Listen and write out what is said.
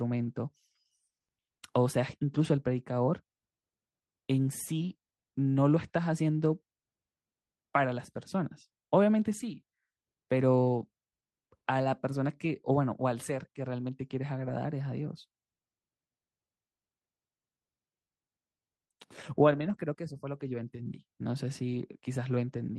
instrumento, o sea, incluso el predicador, en sí no lo estás haciendo para las personas. Obviamente sí, pero a la persona que, o bueno, o al ser que realmente quieres agradar es a Dios. O al menos creo que eso fue lo que yo entendí. No sé si quizás lo entendí